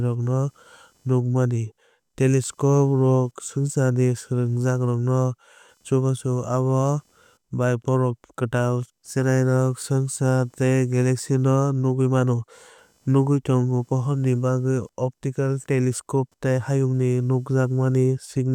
manwirokno nukwi mano. Telescope rok swngcharni swrwngnairokno chubao abo bai bohrok kwtal chwrairok swngchar tei galaxyrokno nugwi mano. Nugwi tongnai pohorni bagwi optical telescope tei hayungni nukjakya